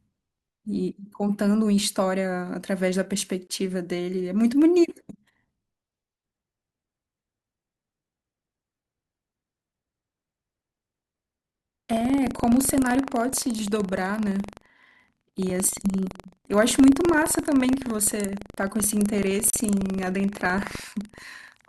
e contando uma história através da perspectiva dele. É muito bonito. É, como o cenário pode se desdobrar, né? E assim, eu acho muito massa também que você tá com esse interesse em adentrar